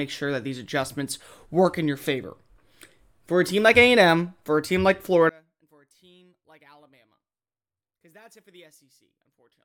make sure that these adjustments work in your favor. For a team like A&M, for a team like Florida, and for a team like Alabama. Because that's it for the SEC, unfortunately.